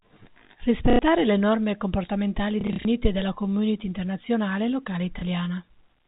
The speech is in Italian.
Rispettare le norme comportamentali definite dalla community Internazionale e locale italiana.